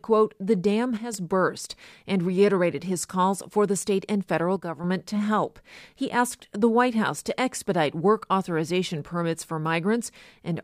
quote, the dam has burst, and reiterated his calls for the state and federal government to help. He asked the White House to expedite work authorization permits for migrants and